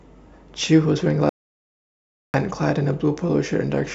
Chew who was wearing and clad in a blue polo shirt and dark